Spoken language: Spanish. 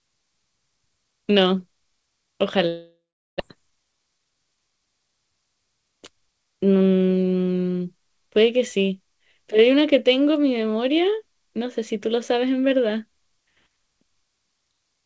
No, ojalá. Mm, puede que sí. Pero hay una que tengo en mi memoria. No sé si tú lo sabes en verdad.